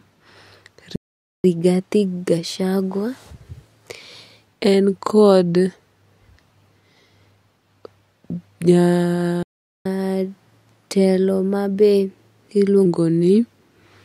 Rigathi Gachagua. En kod jatelo mabe iluongo ni